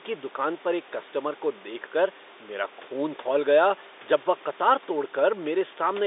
की दुकान पर एक कस्टमर को देखकर मेरा खून खौल गया जब वह कतार तोड़ कर मेरे सामने